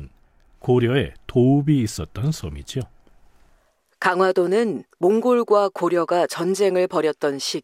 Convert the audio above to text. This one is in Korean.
고려에 도읍이 있었던 섬이지요. 강화도는 몽골과 고려가 전쟁을 벌였던